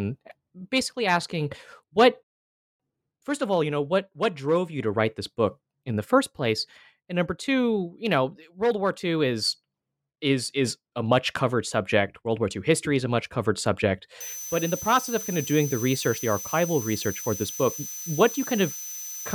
and basically asking what, first of all, you know, what what drove you to write this book in the first place, and number two, you know, World War II is is is a much covered subject. World War II history is a much covered subject. But in the process of kind of doing the research, the archival research for this book, what do you kind of